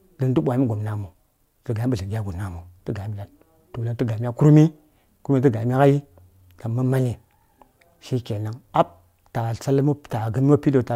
don tə ɓwami gom namu tə man ɓədləŋ gya guŋ namu tə gami ɗa ɗan toh ɗaŋ tə gami a kurmi kurmi ɗan tə gami ghai ɗaŋ mə mani shi kenan ahb ta tsal mob ta gəmmi wopi ɗio ta